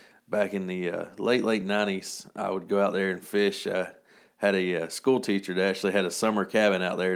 back in the uh, late, late 90s. I would go out there and fish. I had a uh, school teacher that actually had a summer cabin out there